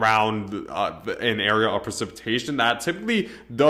around uh, an area of precipitation that typically